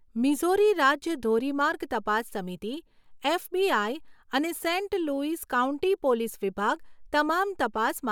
Missouri રાજ્ય ધોરીમાર્ગ તપાસ સમિતિ, એફબીઆઈ અને સેંટ લુઈઝ કાઉન્ટી પોલીસ વિભાગ, તમામ તપાસમાં